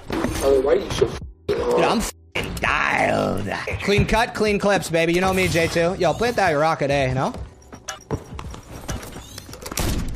Oh, why are you so Dude, I'm dialed. Clean cut, clean clips, baby. You know me, J2. Yo, plant that rocket, eh? You know?